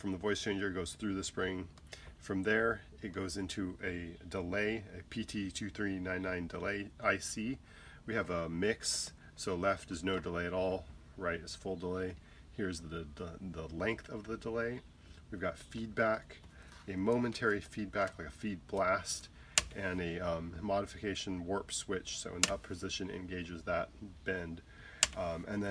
from the voice changer goes through the spring. From there, it goes into a delay, a PT2399 delay IC. We have a mix, so left is no delay at all, right is full delay. Here's the, the, the length of the delay. We've got feedback, a momentary feedback, like a feed blast and a um, modification warp switch. So in that position engages that bend. Um, and